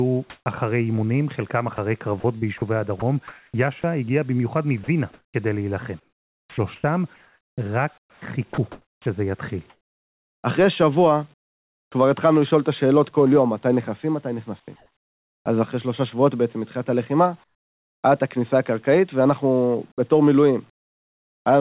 אחרי אימונים, חלקם אחרי קרבות ביישובי הדרום. יאשה הגיע במיוחד מווינה כדי להילחם. שלושתם רק חיכו שזה יתחיל. אחרי שבוע כבר התחלנו לשאול את השאלות כל יום, מתי נכנסים, מתי נכנסים. אז אחרי שלושה שבועות בעצם התחילת הלחימה, היה את הכניסה הקרקעית, ואנחנו בתור מילואים. היה